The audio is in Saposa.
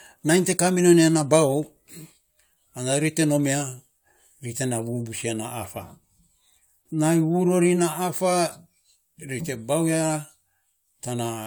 nai te kaminon ya na baan ana ri te nom ya ri te nai vuu bus ya na affa. Na vuu rori na affa, ri te baau ya tana